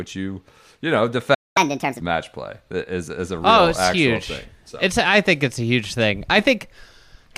which you you know defend in terms of match play is is a real oh, it's huge. Thing, so. It's I think it's a huge thing. I think